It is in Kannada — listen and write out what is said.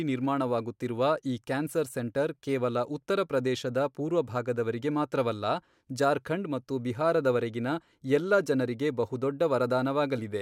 ನಿರ್ಮಾಣವಾಗುತ್ತಿರುವ ಈ ಕ್ಯಾನ್ಸರ್ ಸೆಂಟರ್ ಕೇವಲ ಉತ್ತರ ಪ್ರದೇಶದ ಪೂರ್ವ ಭಾಗದವರಿಗೆ ಮಾತ್ರವಲ್ಲ, ಜಾರ್ಖಂಡ್ ಮತ್ತು ಬಿಹಾರದವರೆಗಿನ, ಎಲ್ಲ ಜನರಿಗೆ ಬಹು ದೊಡ್ಡ ವರದಾನವಾಗಲಿದೆ.